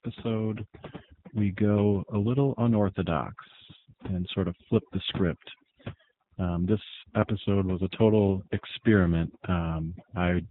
episode, we go a little unorthodox and sort of flip the script. Um, this episode was a total experiment. Um, I